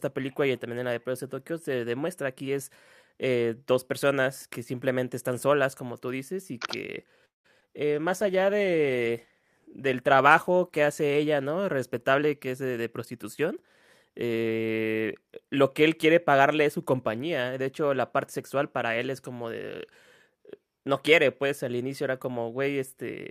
esta película y también en la de Perros en Tokio se demuestra aquí es eh, dos personas que simplemente están solas, como tú dices, y que eh, más allá de, del trabajo que hace ella, ¿no? Respetable que es de, prostitución, eh, lo que él quiere pagarle es su compañía. De hecho, la parte sexual para él es como de... No quiere, pues al inicio era como, güey, este...